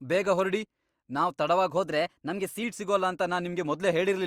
ಬೇಗ ಹೊರ್ಡಿ! ನಾವ್ ತಡವಾಗ್ ಹೋದ್ರೆ ನಮ್ಗೆ ಸೀಟ್ ಸಿಗೋಲ್ಲ ಅಂತ ನಾನ್ ನಿಮ್ಗೆ ಮೊದ್ಲೇ ಹೇಳಿರ್ಲಿಲ್ವಾ!